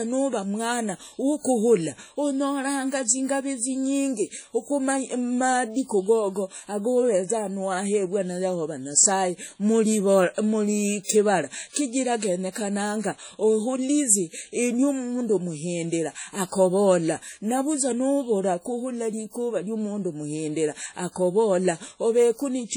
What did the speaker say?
nuva umwana wukuhula unyoranga izingave izinyinge kumadiku gogo goveza nuwahezwa na yahova nyasaye mukivara. chigara genyekana uhulize iryuu umundu muhindira akovola. na vuzwa nuvura kuhula ryu umundu muhindira akovola oveku